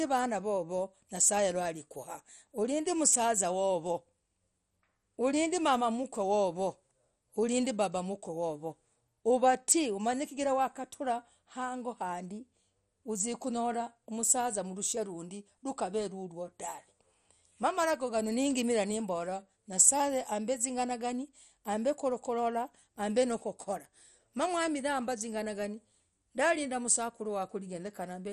vanaa vovoo nye'sa harakuwah ulind msazah hohoo ulind mamahmkw hohoo ulind babahmkw uvatii umenyekii waktrah hang'oo handii uzikunyolah msazaa mrushwaah indaii itakav lulwooo dahv malagoo ganoo nigimilah nimbolah nye'sa yambah viganganii amb kukurarah amb nokurah na mwamii ambah zinganaganii ndaalindah msakuru wahh kugenyekana